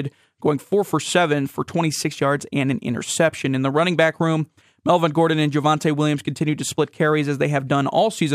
going four for seven for 26 yards and an interception. In the running back room, Melvin Gordon and Javonte Williams continue to split carries as they have done all season